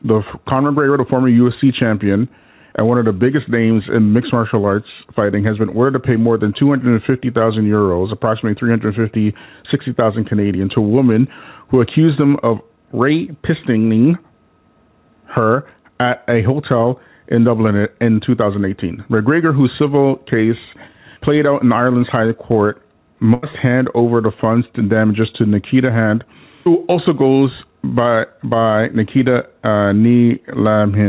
the Conor McGregor, the former UFC champion and one of the biggest names in mixed martial arts fighting, has been ordered to pay more than 250,000 euros, approximately 350, 60,000 Canadian, to a woman who accused him of ray pistoning her at a hotel in Dublin in 2018. McGregor, whose civil case played out in Ireland's High Court must hand over the funds to damages to Nikita Hand, who also goes by by Nikita uh, Ni Lam